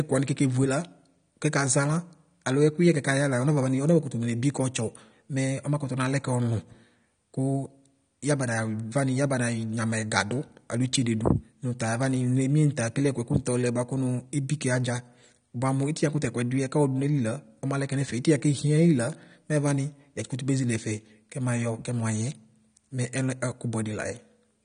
ωani kekevue la alo ɛkuyɛp kɛka yɛ la ɔnab vani ɔnafɔnebi kɛ ɔtsɔ mɛ ɔmakʋtʋ nalɛ kɛ ɔnʋ kʋ yabaωavam yabana nyama ɛga dʋ alo ɩtsede dʋ nʋtayavani nʋ enie nʋta kele ɛkʋɛ kʋtɔlɛ bʋa kʋmʋ ebikɛ adʒa bʋamʋ itia bvakʋ tɛkʋɛ duyɛ kɔdo nayi la ɔmalɛkɛ nefɛ itiɛ kehiayi la mɛ avani mɛyakʋtʋ beʒele ɛfɛ Kɛmayɔ kɛmayɛ mɛ ɛlɛ ɛkʋ bʋɛdi layɛ.